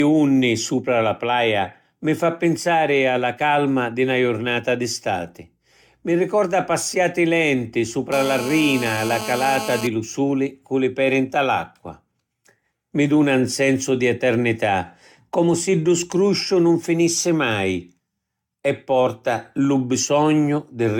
unni supra la plaja mi fa pinsari a la calma di na jurnata di stati; mi ricorda passiati lenti supra la rina a la calata di lu suli cu li peri nta l’acqua. Mi duna ‘n sensu di eternità, comu si ddu scrusciu nun finissi mai. E porta lu bisognu di